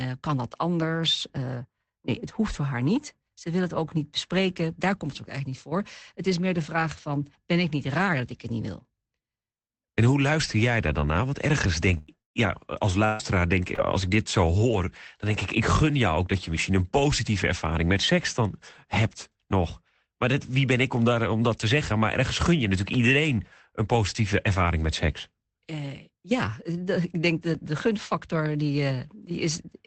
eh, kan dat anders? Eh, nee, het hoeft voor haar niet. Ze wil het ook niet bespreken. Daar komt het ook eigenlijk niet voor. Het is meer de vraag van, ben ik niet raar dat ik het niet wil? En hoe luister jij daar dan naar? Want ergens denk ik, ja, als luisteraar denk ik, als ik dit zo hoor, dan denk ik, ik gun jou ook dat je misschien een positieve ervaring met seks dan hebt nog. Maar dat, wie ben ik om, daar, om dat te zeggen? Maar ergens gun je natuurlijk iedereen een positieve ervaring met seks. Eh, ja, ik denk de, de gunfactor die, uh, die is